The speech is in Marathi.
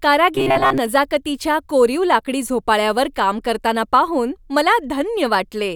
कारागिराला नजाकतीच्या कोरीव लाकडी झोपाळ्यावर काम करताना पाहून मला धन्य वाटले.